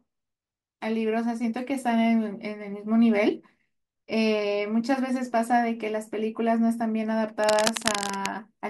al libro, o sea, siento que están en en el mismo nivel. Eh, muchas veces pasa de que las películas no están bien adaptadas a- al